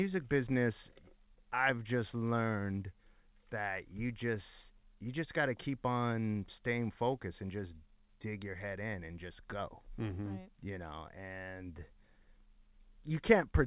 music business. I've just learned that you just you just got to keep on staying focused and just dig your head in and just go. Mm-hmm. Right. You know, and you can't